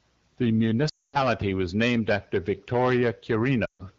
The municipality was named after Victoria Quirino,